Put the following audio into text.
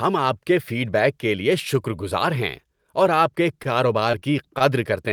ہم آپ کے فیڈ بیک کے لیے شکر گزار ہیں اور آپ کے کاروبار کی قدر کرتے